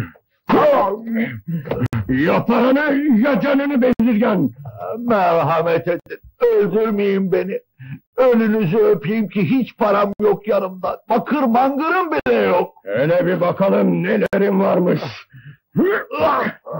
Ya paranı ya canını bezirgen. Merhamet edin, öldürmeyin beni. Önünüzü öpeyim ki hiç param yok yanımda. Bakır mangırım bile yok. Hele bir bakalım nelerim varmış.